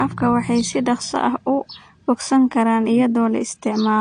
afka waxay si dhakhso ah u bogsan karaan iyadoo la isticmaalayo